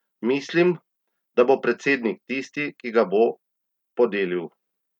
Mislim, da bo predsednik tisti, ki ga bo podelil.